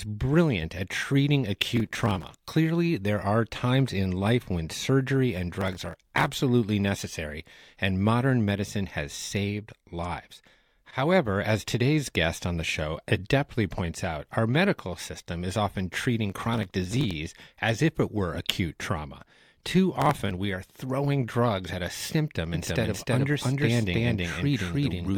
brilliant at treating acute trauma. Clearly, there are times in life when surgery and drugs are absolutely necessary, and modern medicine has saved lives. However, as today's guest on the show adeptly points out, our medical system is often treating chronic disease as if it were acute trauma. Too often, we are throwing drugs at a symptom instead of understanding and treating the root